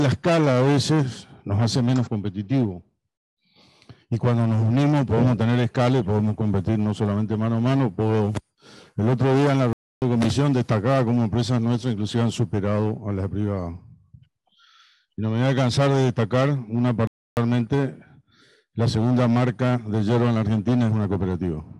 la escala a veces nos hace menos competitivos. Y cuando nos unimos podemos tener escala y podemos competir no solamente mano a mano. El otro día en la de comisión destacaba cómo empresas nuestras inclusive han superado a las privadas. Y no me voy a cansar de destacar una particularmente, la segunda marca de hierro en la Argentina es una cooperativa.